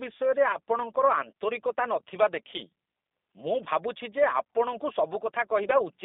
ବିଷୟରେ ଆପଣଙ୍କର ଆନ୍ତରିକତା ନଥିବା ଦେଖି ମୁଁ ଭାବୁଛି ଯେ ଆପଣଙ୍କୁ ସବୁକଥା କହିବା ଉଚିତ୍